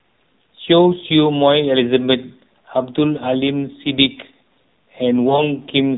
Choy Su Moi Elizabeth Abdul Aleem Siddique and Wong Kin